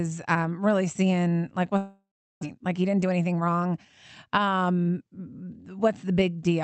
is um, really seeing, like, what's point? Like, he didn't do anything wrong. Um, what's the big deal,